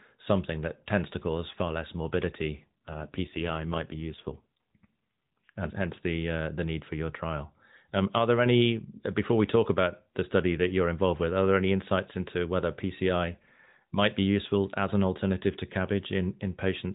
something that tends to cause far less morbidity, uh, PCI might be useful, and hence the uh, the need for your trial. Um, are there any uh, before we talk about the study that you're involved with? Are there any insights into whether PCI might be useful as an alternative to CABG in, in patients